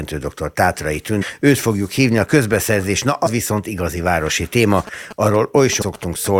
ő dr. Tátrai Tünde. Őt fogjuk hívni a közbeszerzés, na az viszont igazi városi téma, arról oly sokat szoktunk szólni,